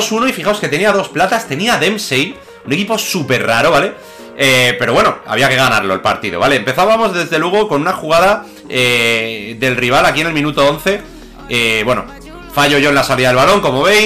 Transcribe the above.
2-1 y fijaos que tenía dos platas, tenía Dempsey, un equipo súper raro, ¿vale? Eh, pero bueno, había que ganarlo el partido, ¿vale? Empezábamos desde luego con una jugada eh, del rival aquí en el minuto 11. bueno, Fallo yo en la salida del balón, como veis.